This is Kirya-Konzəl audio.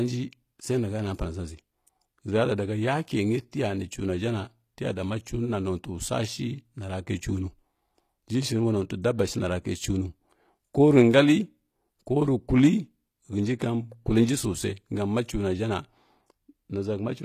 sai nə ha rani pana dzla ʒi həʒə ra ɗa daga yakə nyi tə ya ni cuna ʒha na ta ɗa ma cunə na nontəi swa shina ra kai cuno ʒhə shiru wanontə daba shi na ra kai cuno ku rə ngalli ko rə kulli hənji kam kwlə nji saw sai gam ma cuna ʒha na na ʒa